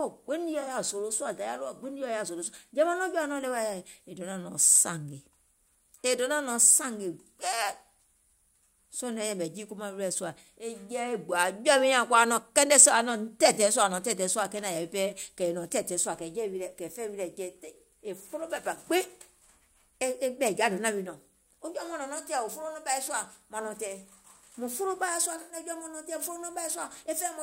wo nìeɔ̀ yaȧ zòòlò sùȧ dayȧ ɗɔɔ gbiŋ yɛ̀mɛ̀ nɔŋ ɗeweɛ̀ jɔ̀ȧȧ nɔŋ yaȧ, è donȧŋ nɔ̀ŋ sȧngè, è donȧŋ nɔ̀ŋ sȧngè gbee, sɔɔ̀ nɔŋ e yɛ̀mɛ̀ jiikomaŋ wilɛ̀ sùȧ e jɛi e gbòȧ jɔ̀ȧ wi nyȧŋ kɔɔ aŋ nɔ̀ŋ kɛnɛ sùȧ aŋ nɔ̀ŋ tɛ̀ɛ̀tɛ̀ɛ̀ sùȧ ȧŋ nɔ̀ŋ tɛ̀ɛ̀tɛ̀ɛ̀ sùȧ kɛ̀ yȧwi pɛɛ nɔ̀ŋ tɛ̀ɛ̀tɛ̀ɛ̀ sùà kɛ̀ fɛɛ̀ wilɛ̀ jɛi tɛ̀ɛ̀, yè folo ɓɛ̀ bȧ gbiŋ e ɓɛ̀ɛ̀jȧa donȧŋ wi nɔ̀ŋ, wo jɔ̀ȧ mɔɔ̀ŋ nɔ̀ŋ nɔŋ tɛ̀ɛ̀ wò folo nɔŋ ɓȧi sùȧ mȧŋ nɔ̀ŋ tɛ̀ɛ̀, mùŋ folo nɔŋ ɓȧiɛ̀ sùȧ e fɛɛ̀ mɔ̀ɛ̀